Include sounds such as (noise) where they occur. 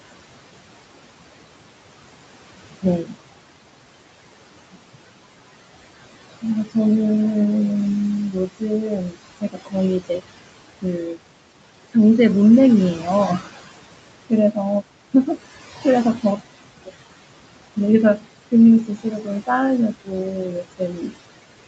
네. 어, 저는 요즘 제가 거의 이제 그 경제 문맹이에요. (laughs) 그래서 그래서 저 네, 그래서 금융 지식을 좀 쌓으려고 요즘